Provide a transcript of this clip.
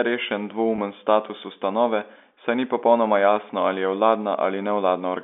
nerešen, dvoumen status ustanove, saj ni popolnoma jasno, ali je vladna ali nevladna